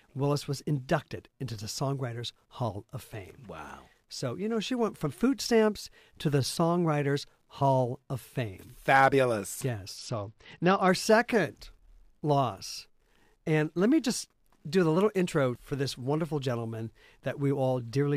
Willis was inducted into the Songwriters Hall of Fame. Wow. So, you know, she went from food stamps to the Songwriters Hall of Fame. Fabulous. Yes. So, now our second loss. And let me just do the little intro for this wonderful gentleman that we all dearly,